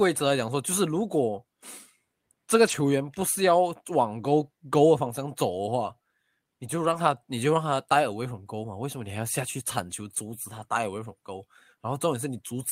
规则来讲说，就是如果这个球员不是要往 goal goal 方向走的话，你就让他，你就让他带 away from goal 嘛？为什么你还要下去铲球阻止他带 away from goal？然后重点是你阻止